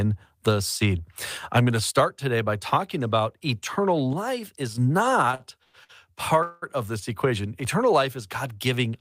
the seed. I'm going to start today by talking about eternal life is not part of this equation. Eternal life is God giving